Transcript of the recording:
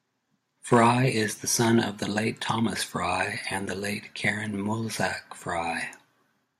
Frye is the son of the late Thomas Frye and the late Karen Mulzac-Frye.